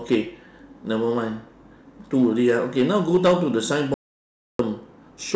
okay never mind two already ah okay now go down to the signboard bottom shore